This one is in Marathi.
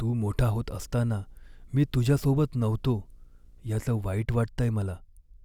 तू मोठा होत असताना मी तुझ्यासोबत नव्हतो याचं वाईट वाटतंय मला.